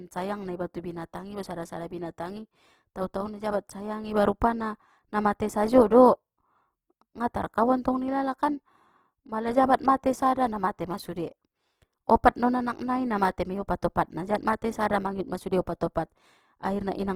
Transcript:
sayangna iba tu binatang i sara sara binatangi, tau tau na jabat sayangiba rupana, na mate sajo do, ngatar kaoa tong ilala kan, mala jabat mate sada na matema sude, opat non anak nai namate mei opat opatna jat mate sad mangiutma sude opat opat, akhirna inang